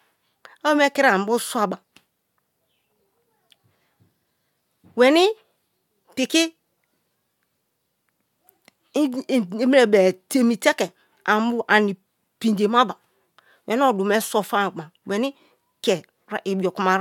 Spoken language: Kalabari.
ayo me kiri ani bio sua-ba meni piki temi te ke ani pinde ma ba meni odume so fam-ba meni ke ibiokuma